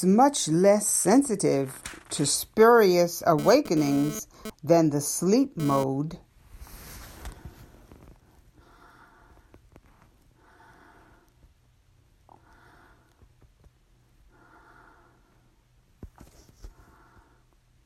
much less sensitive to spurious awakenings than the sleep mode.